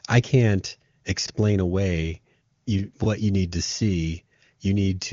I can't explain away you what you need to see you need